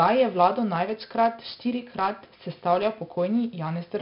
zdaj je vlado največkrat, štirikrat, sestavljal pokojni Janez